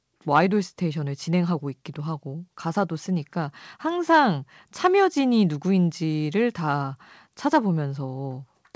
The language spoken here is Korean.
와이돌 스테이션을 진행하고 있기도 하고 가사도 쓰니까 항상 참여진이 누구인지를 다 찾아보면서